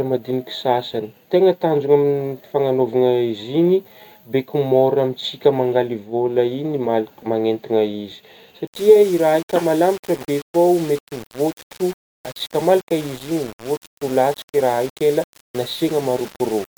madinika sasagny ,tegna tanjogna amin-n-fanagnaovagna izy igny be ko môra amintsika mangaly vôla igny malik-manentagna izy satria i-raha igny ka malanitra be fô mety ho vôtsotro antsika malaka izy igny vôtsotro latsaka raha igny ka ela nasiagna marokoroko.